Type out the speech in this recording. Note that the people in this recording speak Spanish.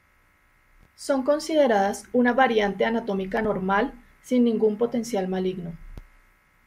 Son consideradas una variante anatómica normal sin ningún potencial maligno.